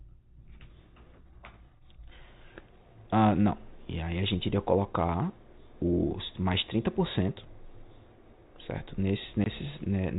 Ah, não. E aí a gente iria colocar os mais 30%, certo? Nesses, nesses, né,